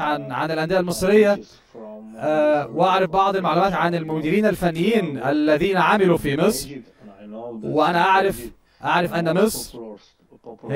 عن uh, عن الأندية uh, المصرية آه وأعرف بعض المعلومات عن المديرين الفنيين الذين عملوا في مصر وأنا أعرف أعرف أن مصر